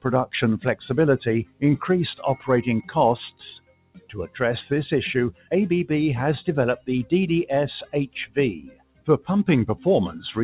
production flexibility, increased operating costs, to address this issue, ABB has developed the DDS-HV. The pumping performance